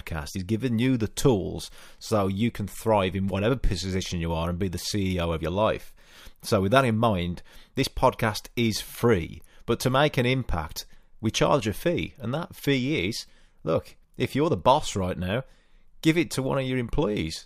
podcast is giving you the tools so you can thrive in whatever position you are and be the CEO of your life. So with that in mind, this podcast is free. But to make an impact, we charge a fee. And that fee is look, if you're the boss right now, give it to one of your employees.